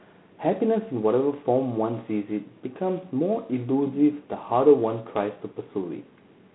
happiness in whatever form one sees it becomes more elusive the harder one tries to pursue